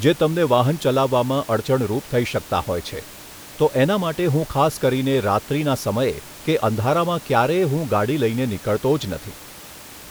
જે તમને વાહન ચલાવવામાં અડચણરૂપ થઈ શકતા હોય છે તો એના માટે હું ખાસ કરીને રાત્રિના સમયે કે અંધારામાં ક્યારેય હું ગાડી લઈને નીકળતો જ નથી.